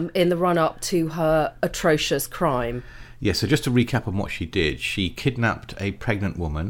in the run up to her atrocious crime. Yeah, so just to recap on what she did, she kidnapped a pregnant woman